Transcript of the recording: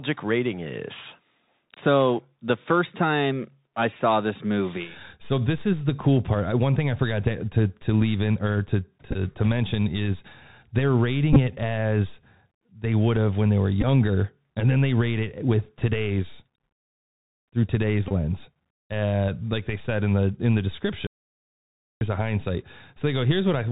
rating is. So the first time I saw this movie. So this is the cool part. I, one thing I forgot to, to, to leave in or to to to mention is they're rating it as they would have when they were younger, and then they rate it with today's through today's lens, uh, like they said in the in the description. years of hindsight. So they go, here's what I